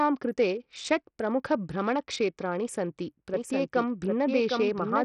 कृते षट् प्रमुखभ्रमणक्षेत्राणि सन्ति, प्रत्येकं भिन्नदेशे